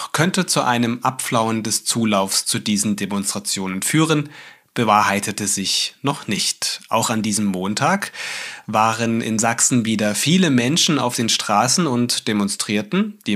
könnte zu einem Abflauen des Zulaufs zu diesen Demonstrationen führen, bewahrheitete sich noch nicht. Auch an diesem Montag waren in Sachsen wieder viele Menschen auf den Straßen und demonstrierten, die